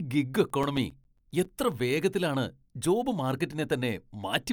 gig economy എത്ര വേഗത്തിലാണ് job മാർക്കറ്റിനെ തന്നെ